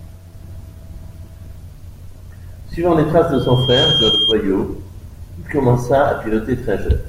Suivant les traces de son frère, Georges Boillot, il commença à piloter très jeune.